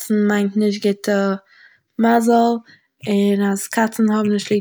מיינט נישט גוטע מזל, און אז קאצ'ן האבן נישט ליב